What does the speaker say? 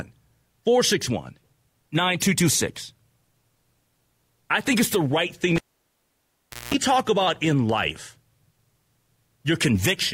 461 9226. I think it's the right thing talk about in life, your convictions,